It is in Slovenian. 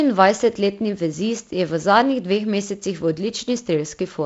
Štiriindvajsetletni vezist je v zadnjih dveh mesecih v odlični strelski